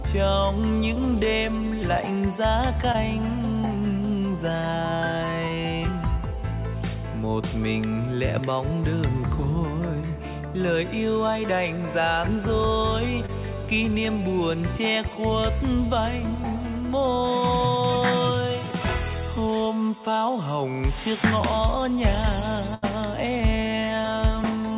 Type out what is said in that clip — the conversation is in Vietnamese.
trong những đêm lạnh giá canh dài một mình lẽ bóng đường côi lời yêu ai đành gián dối kỷ niệm buồn che khuất vành môi hôm pháo hồng trước ngõ nhà em